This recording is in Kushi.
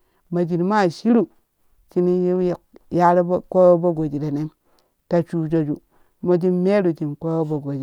ma jin maa shira shiniin yii yak yaro poo koyo poo goji renem ta shujoju mojun meru shun koyo poo goji